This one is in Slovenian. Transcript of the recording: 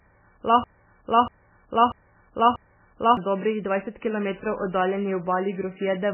Lahko na dobrih dvajset kilometrov oddaljeni obali grofije